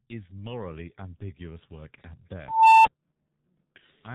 is morally ambiguous work at best. I